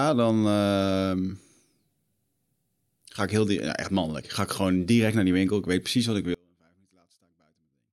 dan ehm, ga ik heel ja, echt mannelijk. Ga ik gewoon direct naar die winkel. Ik weet precies wat ik wil. En vijf minuten later sta ik buiten met ding.